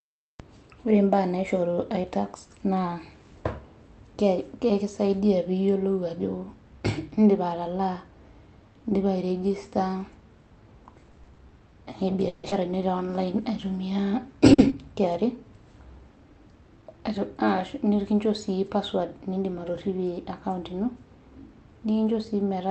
Ore mbaa naishoru aitax naa ekisaidia pee iyiolou ajo indim atalaa nindim airegister biashara ino teonline aitumiyia KRA nikincho sii password nindim atoripie akaont ino ,nikincho sii tayiolo